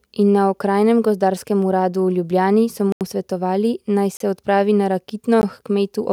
in na okrajnem gozdarskem uradu v Ljubljani so mu svetovali, naj se odpravi na Rakitno h kmetu